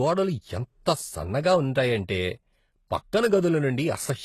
గోడలు ఎంత సన్నగా ఉంటాయంటే, పక్కన గదుల నుండి